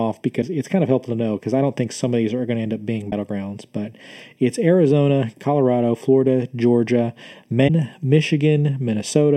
off because it's kind of helpful to know because I don't think some of these are going to end up being battlegrounds. But it's Arizona, Colorado, Florida, Georgia, Maine, Michigan, Minnesota,